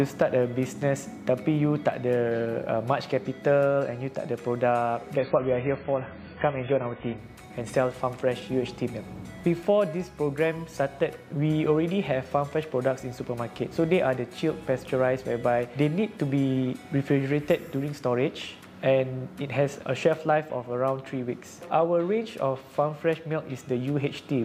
to start a business, tapi you tak ada uh, much capital and you tak ada product. That's what we are here for lah come and join our team and sell Farm Fresh UHT milk. Before this program started, we already have Farm Fresh products in supermarket. So they are the chilled pasteurized whereby they need to be refrigerated during storage and it has a shelf life of around 3 weeks. Our range of farm fresh milk is the UHT